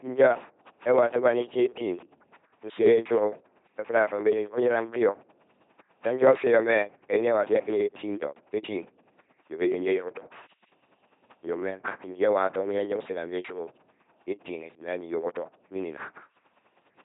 jaraam éwato baan écé étiiŋ nuséén yo écoho, éfara yayu fang béjoow kun jaraam piyo taan inja usén yo mé éni éwato yayu étiiŋ yo béjool inja éyuhoto. Yoomé ah injé éwatohoom janja gusénaam mé icoho étiŋé naak nijoow bo to miin inaak.